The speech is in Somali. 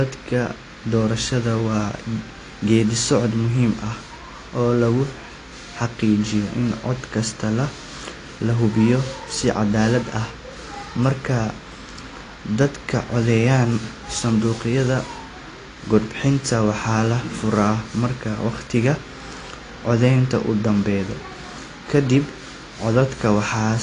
codadka doorashada waa geeddi-socod muhiim ah oo lagu xaqiijiyo in cod kasta la xisaabiyo si caddaalad ah. Marka dadka codeeyaan, sanduuqyada codbixinta waxaa la furaa marka waqtiga codeynta uu dhammaado. Kadib, codadka waxaa